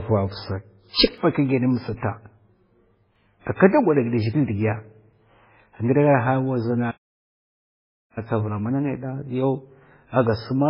vav sat chèp kè gèd msta kada gwada gida'a zhigil digiya nghidè gad ha wa zana tsavul mana ngai da? Yaw a gas ma